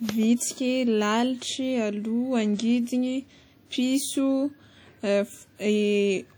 Vitsiky, lalitry, halo, angidiny, piso,